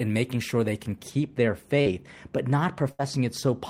in making sure they can keep their faith but not professing it so